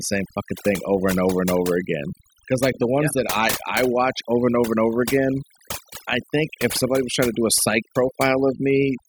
same fucking thing over and over and over again. Because like the mm, ones yeah. that I I watch over and over and over again, I think if somebody was trying to do a psych profile of me,